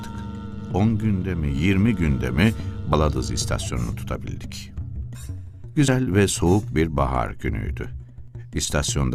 10 günde mi 20 günde mi Baladız istasyonunu tutabildik. Güzel ve soğuk bir bahar günüydü. İstasyondan